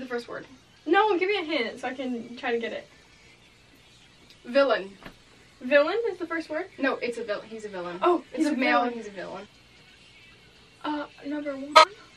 the first word? No, give me a hint so I can try to get it. Villain. Villain is the first word? No, it's a villain. He's a villain. Oh, it's a, a male and he's a villain. Uh, number one?